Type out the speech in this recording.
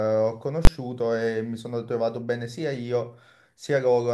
ho conosciuto e mi sono trovato bene sia io sia loro,